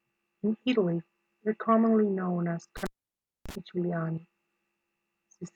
In Italy, they are commonly known as siciliani",